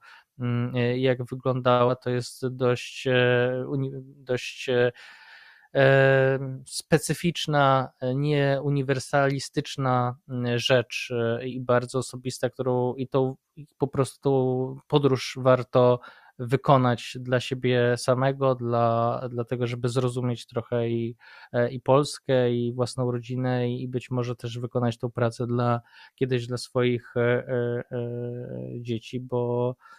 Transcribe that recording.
mm, jak wyglądała, to jest dość, dość specyficzna, e, nieuniwersalistyczna rzecz e, i bardzo osobista, którą i to po prostu podróż warto wykonać dla siebie samego, dla, dlatego, żeby zrozumieć trochę i, e, i Polskę, i własną rodzinę, i być może też wykonać tą pracę dla kiedyś dla swoich e, e, dzieci, bo